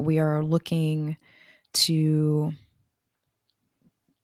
we are looking to